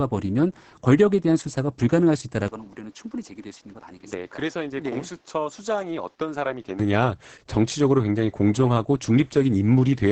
버리면 권력에 대한 수사가 불가능할 수 있다라고는 우려는 충분히 제기될 수 있는 것 아니겠습니까? 네, 그래서 이제 네. 공수처 수장이 어떤 사람이 되느냐 정치적으로 굉장히 공정하고 중립적인 인물이 돼야